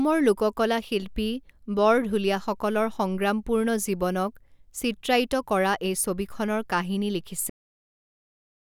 লোককলা শিল্পী বৰঢুলীয়াসকলৰ সংগ্ৰামপূৰ্ণ জীৱনক চিত্ৰায়িত কৰা এই ছবিখনৰ কাহিনী লিখিছে